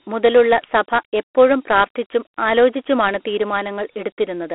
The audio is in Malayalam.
മുതലുള്ള സഭ എപ്പോഴും പ്രാർഥിച്ചും ആലോചിച്ചുമാണു തീരുമാനങ്ങൾ എടുത്തിരുന്നത്